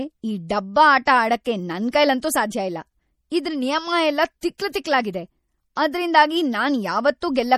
ಈ ಡಬ್ಬಾ ಆಟ ಆಡಕ್ಕೆ ನನ್ಕೈಲಂತೂ ಸಾಧ್ಯ ಇಲ್ಲ. ಇದ್ರ್ ನಿಯಮ ಎಲ್ಲ ತಿಕ್ಲು ತಿಕ್ಲಾಗಿದೆ.. ಅದ್ರಿಂದಾಗಿ ನಾನ್‌ ಯಾವತ್ತೂ